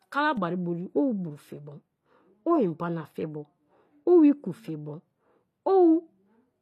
kalahari buru o buru fibo, o inbana fibo, o iku fibo, o